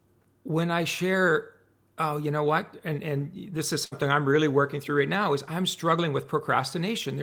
when I share, oh, you know what, and and this is something I'm really working through right now is I'm struggling with procrastination.